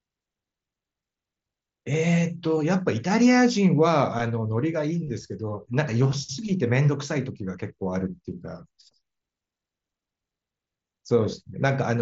えーっと、やっぱイタリア人は、あの、ノリがいいんですけど、なんか良すぎてめんどくさい時が結構あるっていうか、そうですね。なんかあ